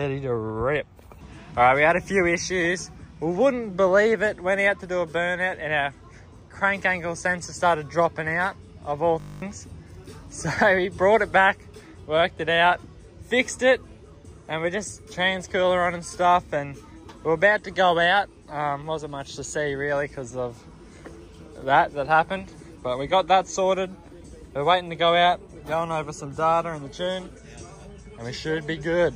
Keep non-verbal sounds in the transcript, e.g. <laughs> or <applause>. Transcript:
to rip. All right, we had a few issues. We wouldn't believe it, went out to do a burnout and our crank angle sensor started dropping out of all things. <laughs> So we brought it back, worked it out, fixed it, and we're just cooler on and stuff. And we're about to go out. Um, wasn't much to see really because of that that happened, but we got that sorted. We're waiting to go out, going over some data and the tune, and we should be good.